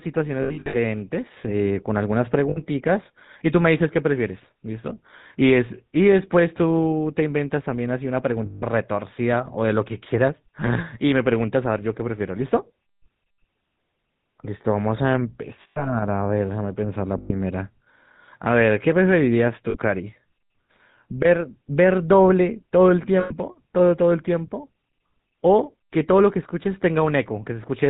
situaciones diferentes eh, con algunas preguntitas y tú me dices qué prefieres, ¿listo? Y, es, y después tú te inventas también así una pregunta retorcida o de lo que quieras y me preguntas a ver yo qué prefiero, ¿listo? Listo, vamos a empezar. A ver, déjame pensar la primera. A ver, ¿qué preferirías tú, Cari? ¿Ver, ver doble todo el tiempo, todo, todo el tiempo? ¿O que todo lo que escuches tenga un eco, que se escuche